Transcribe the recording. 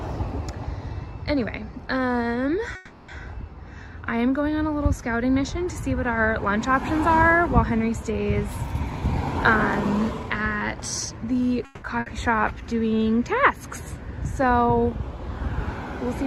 off. Anyway, um, I am going on a little scouting mission to see what our lunch options are while Henry stays um, at the coffee shop doing tasks. So we'll see